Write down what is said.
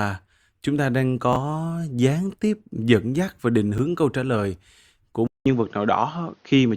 chúng ta đang có gián tiếp dẫn dắt và định hướng câu trả lời của một nhân vật nào đó khi mà